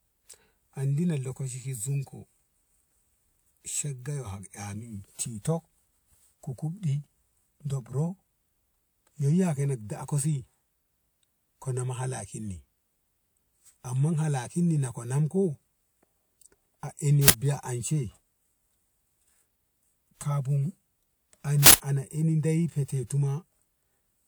andi na lokaci ki zin ko shagga yo hab ami tito kukubɗi docro yye yake dako si ko nama halakin ni amma halakin ni na ka din ko a ene biya anshe ka bin ana ei deyi fate ni ma